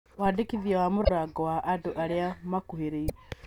Wandĩkithia wa mũrango wa andũ arĩa magũkuhĩrĩirie